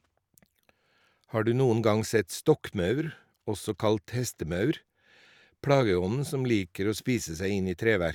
Har du noen gang sett stokkmaur , også kalt hestemaur, plageånden som liker å spise seg inn i